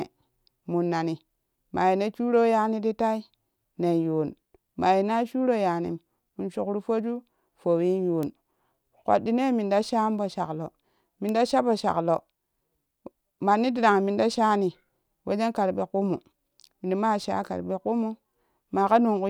munnani mayene shuro yani ti tai nen yun ma yena shuro yanim in shuki ti tooju fowi n yun ƙodɗine minta shan po shaklo minta shapo shaklo manni darahi minta shani wejan karfe kpomu min ma sha ƙarɓe kpomu maƙa non ku